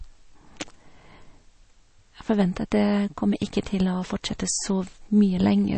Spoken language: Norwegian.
Jeg forventer at det kommer ikke til å fortsette så v mye lengre.